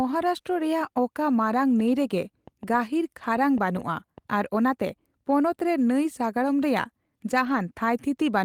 ᱢᱚᱦᱟᱨᱟᱥᱴᱨᱚ ᱨᱮᱭᱟᱜ ᱚᱠᱟ ᱢᱟᱨᱟᱝ ᱱᱟᱹᱭ ᱨᱮᱜᱮ ᱜᱟᱹᱦᱤᱨ ᱠᱷᱟᱨᱟᱝ ᱵᱟᱹᱱᱩᱜᱼᱟ ᱟᱨ ᱚᱱᱟᱛᱮ ᱯᱚᱱᱚᱛ ᱨᱮ ᱱᱟᱹᱭ ᱥᱟᱜᱟᱲᱚᱢ ᱨᱮᱭᱟᱜ ᱡᱟᱦᱟᱱ ᱛᱷᱟᱹᱭᱛᱷᱤᱛᱤ